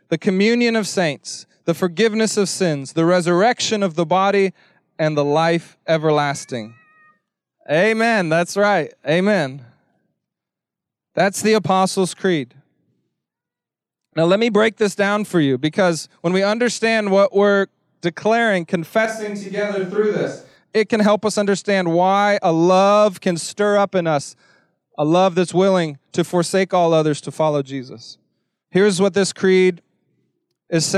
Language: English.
the communion of saints, the forgiveness of sins, the resurrection of the body, and the life everlasting. Amen. That's right. Amen. That's the Apostles' Creed. Now, let me break this down for you because when we understand what we're declaring, confessing together through this, it can help us understand why a love can stir up in us a love that's willing to forsake all others to follow Jesus. Here's what this creed is